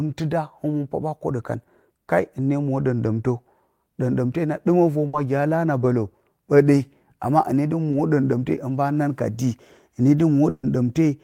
də dəmən pwa ɓa kodəə kan kai dəmɗəmtə ɗəmɗəmte na ɗɨmə vər mwa ɗiyalə na bələ ɓəɗe amma hɨne dɨ mo ɗəmɗəmte hin ɓa nan ka dii hɨnə də mo ɗəmɗəmte